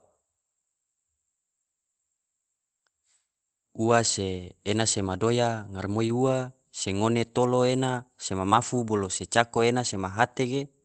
ua se ena sema doya ngaramoi ua se ngone tolo ena sama mafu bolo se cako ena sema hate ge